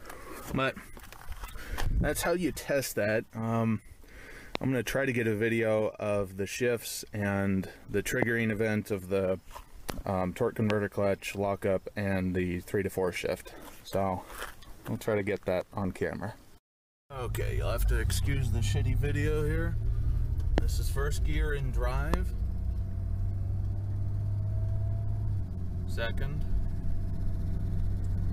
But that's how you test that. Um, I'm going to try to get a video of the shifts and the triggering event of the um, torque converter clutch, lockup, and the 3 to 4 shift. So I'll try to get that on camera. Okay, you'll have to excuse the shitty video here. This is first gear in drive. Second.